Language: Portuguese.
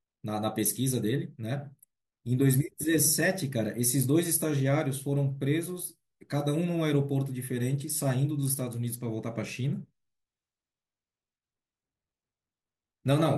na, na pesquisa dele, né? Em 2017, cara, esses dois estagiários foram presos, cada um num aeroporto diferente, saindo dos Estados Unidos para voltar para a China. Não, não,